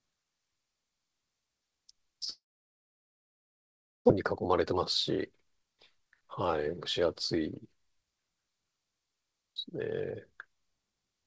そに囲まれてますし、はい、蒸し暑いですね。